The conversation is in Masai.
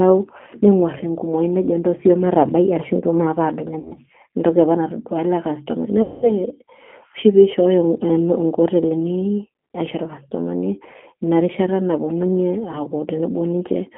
nenguar enkumoi nejo ntosho siiyie matabai maape aadol ena entoki apa natoduo ela kastomai, neeku ore aohi pee ishooyo nkotelin, aisho ilkastomani Ina rishata, naapuonunye aaku tenebo ninche,